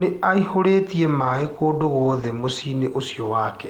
Nĩaihũrĩtie maĩ kũndũ guothe mũciĩ-inĩ ũcio wake.